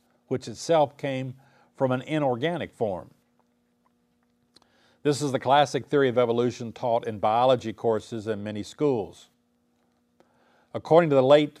which itself came from an inorganic form. This is the classic theory of evolution taught in biology courses in many schools. According to the late